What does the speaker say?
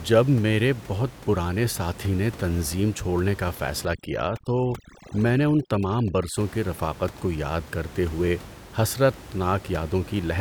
جب میرے بہت پرانے ساتھی نے تنظیم چھوڑنے کا فیصلہ کیا تو میں نے ان تمام برسوں کی رفاقت کو یاد کرتے ہوئے حسرتناک یادوں کی لہر